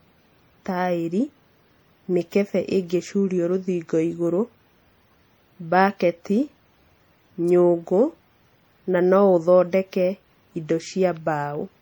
taĩri, mĩkebe ĩngĩcurio rũthingo igũrũ, mbaketi, nyũngũ na no ũthondeke indo cia mbaũ.